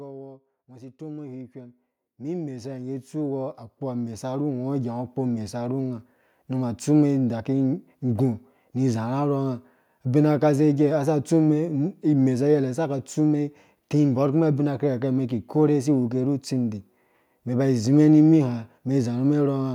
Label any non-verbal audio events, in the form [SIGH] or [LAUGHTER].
uwɔ ngõ sĩ tomũ ngɔ ihwihwɛng imimesaa ngã tsu uwu akpo amesa ru ngɔ ngangɔ kpo umesa ru ngã numa tsu mɛn daki gũ nĩ zãrhã rɔng bina kase kei kasa tsu mbɔ [HESITATION] imesa wɛlɛn ka saka tsu mɛn tĩ mborkumɛn abinakirakɛ kasiwe ke nu tindĩ mɛn mba zĩ mɛn mba mɛn nĩ mĩ hã nĩ zɛrkũ mẽ rɔngã